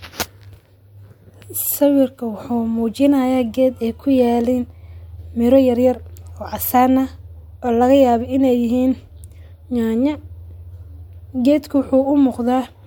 Sawirkan wuxuu mujinayaa geed ee kuyalan miiro yar yar oo casaan ah oo laga yawa in ee yihin nyanya, geedka wuxuu u muqdaa